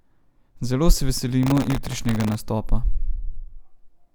Zelo se veselimo jutrišnjega nastopa.